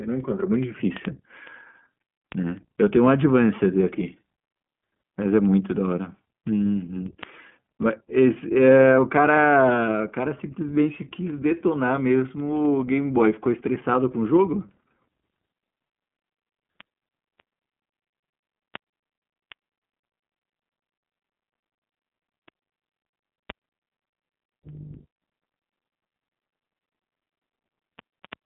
não encontra, é muito difícil, né? Eu tenho um Advanced aqui, mas é muito da hora. Uhum. Mas esse, é, o cara, o cara simplesmente quis detonar mesmo o Game Boy. Ficou estressado com o jogo?